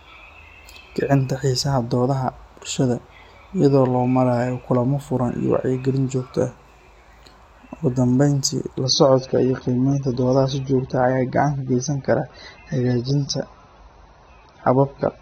kaciyareso, iyado loo marayo, ugu danbeyn si joogta, ka